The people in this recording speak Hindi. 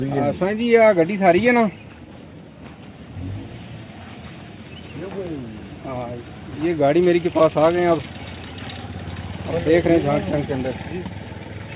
इहा गॾी सारी आहे न ये गाड़ी मेरी के पास आ गए अब अब देख रहे हैं झांक छांक के अंदर